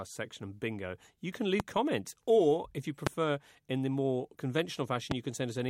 section and bingo, you can leave comments. Or if you prefer, in the more conventional fashion, you can send us an